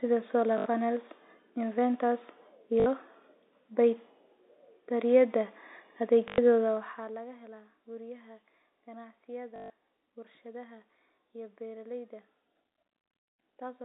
sida solar panels, inverters, iyo baytariyada. Adeegyadooda waxaa laga helaa guryaha, ganacsiyada, warshadaha, iyo beeraleyda, taasoo